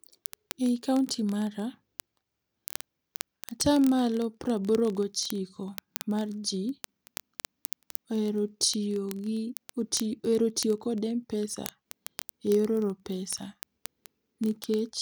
Ei kaunti mara, ata malo piero aboro gi ochiko mar ji ohero tiyo gi ohero tiyo kod mpesa e yor oro pesa nikech